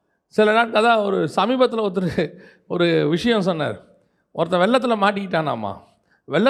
சில நாட்கள் தான் ஒரு சமீபத்தில் ஒருத்தர் ஒரு விஷயம் சொன்னார் ஒருத்தன் வெள்ளத்தில் மாட்டிக்கிட்டானாம்மா